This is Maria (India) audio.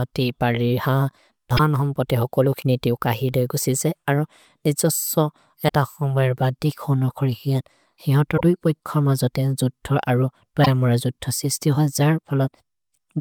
मति परि ह धन् हम्पते हुकुलु खिने तेउ कहिद एको सिसे। अरो निजोसो एत कोर्मोर् ब दिखोन् अकोरि हियत्। हिहतोर् दुइपोइ कोर्म जोते जोद्ध अरो ब्य मोर जोद्ध सिस्ति हो। जर फोल